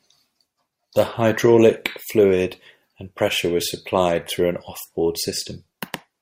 The hydraulic fluid and pressure was supplied through an off-board system.